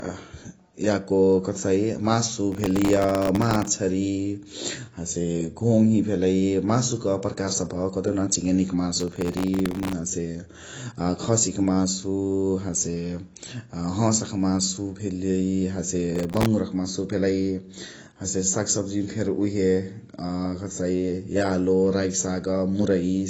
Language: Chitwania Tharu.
याको कथी कहसाइ मासु भेलइ । इअ माछरि, हसे घोङ्ही भेलइ । मासुक पार्कआर सबह कदेउन न चिङनी क मासु फेरि, अ हसे खसी क मासु हसे अ हसक मासु भेलइ । हसे बाङ्गुर क मासु भेलइ । हसे साग सब्जी फेर उहे अ कथी कहसाइ यालो, राइक साग्, मुरइ